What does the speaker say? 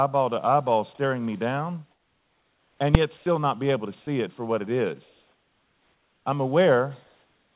eyeball to eyeball staring me down and yet still not be able to see it for what it is. I'm aware